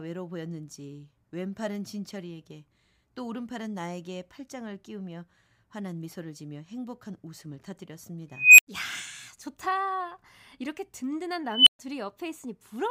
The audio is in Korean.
외로워 보였는지 왼팔은 진철이에게 또 오른팔은 나에게 팔짱을 끼우며 환한 미소를 지며 행복한 웃음을 터뜨렸습니다. 야 좋다. 이렇게 든든한 둘이 옆에 있으니 부러울